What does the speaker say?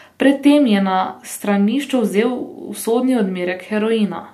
Pred tem je na stranišču vzel usodni odmerek heroina.